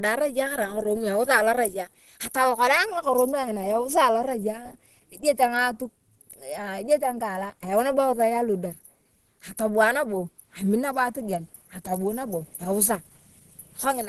arai ayong ngakoromwa atolot eusaya aloraya asakaria ngukoromwa bguna eusa aloraya ediet ngutuk ediet ngikaala ayau eusaya alodwar atobua nabo amin nabo atoiyel atobu nabo eusa kona